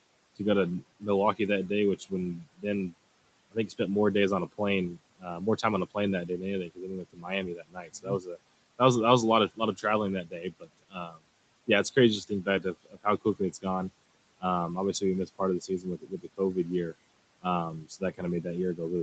to go to Milwaukee that day, which when then I think spent more days on a plane, uh, more time on a plane that day than anything because then we went to Miami that night. So mm-hmm. that was a that was a, that was a lot of lot of traveling that day. But um, yeah, it's crazy just think back to of, of how quickly it's gone. Um, obviously, we missed part of the season with with the COVID year. Um, so that kind of made that year go really